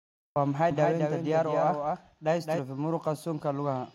Waa maxay daawaynta diyaar u ah dystrophy muruqa suunka lugaha?